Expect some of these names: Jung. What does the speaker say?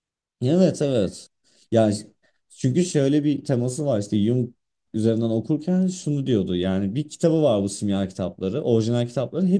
Evet evet. Yani çünkü şöyle bir teması var işte Jung üzerinden okurken şunu diyordu. Yani bir kitabı var bu simya kitapları, orijinal kitapları